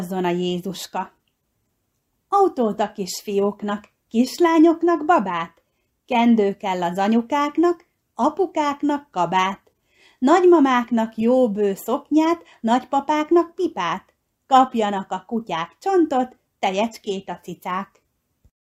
hozzon a Jézuska? Autót a kisfióknak, kislányoknak babát, kendő kell az anyukáknak, apukáknak kabát, nagymamáknak jó bő szoknyát, nagypapáknak pipát, kapjanak a kutyák csontot, tejecskét a cicák.